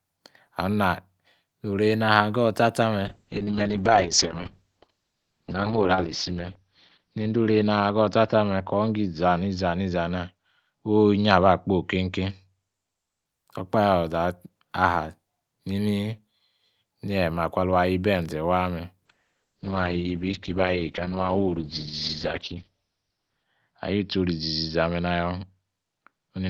wa nu naa’ oru ale ni ha for wan chacha me, enime. ni bi ayase me. na grahom ali se me'; hienzi om ale tsa tsa me akali wi ngo iza na iza na iza na, inye ya aba kposi kpe kpe. okpahe oloza aha nini neyi Maku alun ayi benze waa' met, nung ayi biyi ki ba yeka; mung awori izizi zizaá ki. Ayuchí mung aw na yo nei